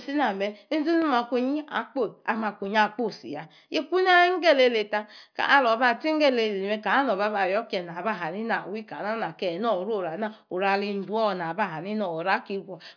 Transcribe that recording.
isiname, inzinu makwinyi akposi amakwinyi akposi- ya yi kuna ingo elele ta. Alor ba tsingo elele me, kana nor baba yorkie na-ba hani na ba winka na orna ke nor roru ana, oru alinjour alor- bahano̱ rar- ki- buo,